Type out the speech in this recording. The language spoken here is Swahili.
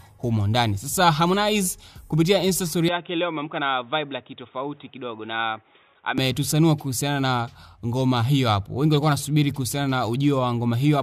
humo ndani. Sasa Harmonize kupitia Insta story yake leo ameamka na vibe la kitofauti kidogo na ametusanua kuhusiana na ngoma hiyo hapo. Wengi walikuwa wanasubiri kuhusiana na ujio wa ngoma hiyo